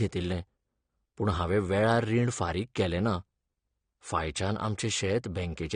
घेतिल्लें, पूण हांवें वेळार रीण फारीक केलें ना. फायच्यान आमचें शेत बँकेचें